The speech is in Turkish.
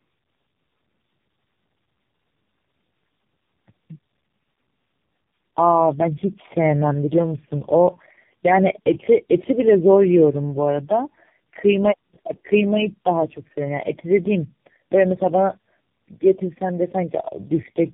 Aa ben hiç sevmem biliyor musun? O yani eti eti bile zor yiyorum bu arada. Kıyma kıymayı daha çok seviyorum. Yani eti dediğim böyle mesela bana getirsen desen ki büftek